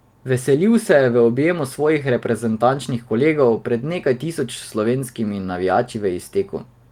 Veselil se je v objemu svojih reprezentančnih kolegov pred nekaj tisoč slovenskimi navijači v izteku.